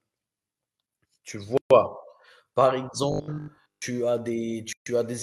Tu vois? Par exemple, tu as des tu as des